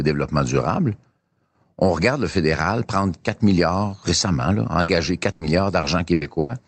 développement durable, on regarde le fédéral prendre 4 milliards récemment, engager 4 milliards d'argent québécois